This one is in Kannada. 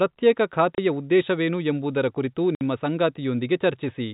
ಪ್ರತ್ಯೇಕ ಖಾತೆಯ ಉದ್ದೇಶವೇನು ಎಂಬುದರ ಕುರಿತು ನಿಮ್ಮ ಸಂಗಾತಿಯೊಂದಿಗೆ ಚರ್ಚಿಸಿ.